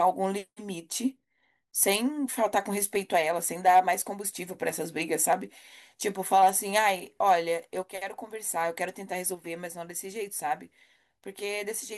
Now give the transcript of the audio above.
algum limite sem faltar com respeito a ela, sem dar mais combustível pra essas brigas, sabe? Tipo, falar assim, ai, olha, eu quero conversar, eu quero tentar resolver, mas não desse jeito, sabe? Porque é desse jeito